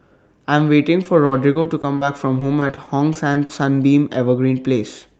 I Am waiting For Rodrigo to Come Back from Home At Hong San Sunbeam Evergreen Place